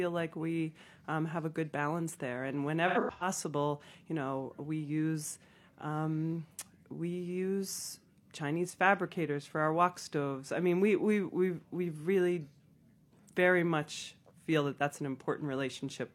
like we um, have a good balance there. And whenever possible, you know, we use. Um, we use Chinese fabricators for our wok stoves. I mean, we we we we really very much feel that that's an important relationship